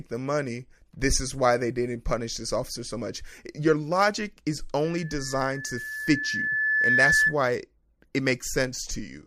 the money this is why they didn't punish this officer so much your logic is only designed to fit you and that's why it makes sense to you